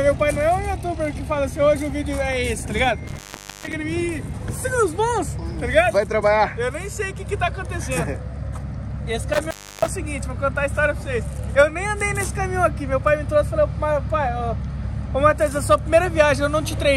meu pai não é um youtuber que fala assim, hoje o vídeo é esse, tá ligado? em mim e siga os bons, tá ligado? Vai trabalhar. Eu nem sei o que que tá acontecendo. esse seguinte, vou contar a história pra vocês. Eu nem andei nesse caminhão aqui, meu pai me trouxe e falou, pai, ó, Ô Matheus, é sua primeira viagem, eu não te